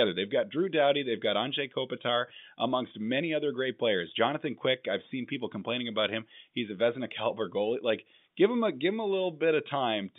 They've got Drew Doughty. They've got Anze Kopitar, amongst many other great players. Jonathan Quick. I've seen people complaining about him. He's a Vezina caliber goalie. Like, give him a give him a little bit of time to